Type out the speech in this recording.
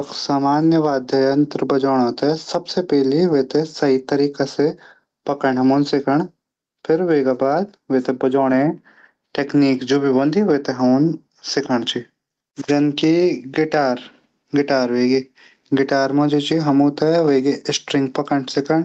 सामान्य वाद्य यंत्र बजाणो थै। वेथे सबसे पैली पकंड सिखण फिर वेकू बाद वेथे बजाणै टैक्निक जू भी होंदी वेथे हमन सिखण च जनकी गिटार मा वेकी स्ट्रींग पकण सिखण